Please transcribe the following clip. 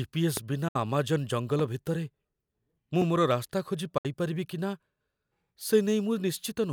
GPS. ବିନା Amazon ଜଙ୍ଗଲ ଭିତରେ ମୁଁ ମୋର ରାସ୍ତା ଖୋଜି ପାଇପାରିବି କି ନା, ସେ ନେଇ ମୁଁ ନିଶ୍ଚିତ